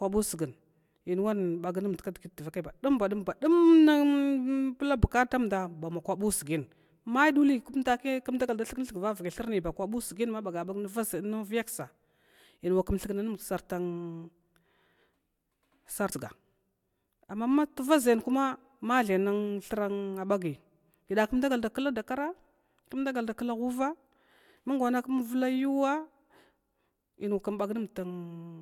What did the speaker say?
Kwaba usg inwan bagmd kdgi dvakai badum nunpulabukatamda mbamg kwaba ugam may duli takiya km, dagal nmd da thukna thugi vavaki thuruniya bakwaba usgin mabaga bag vaʒaya viyaksa, inwakm thukna nmd thatsga, amma mat vʒain kum mathai thura bagi kumdagal da kladakara kumdagal kumdala da klawhuva mung wana kumvla yuwa inwa kmbag nmd